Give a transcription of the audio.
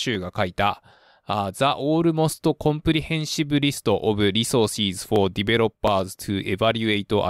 シューが書いた The Almost Comprehensive List of Resources for Developers to Evaluate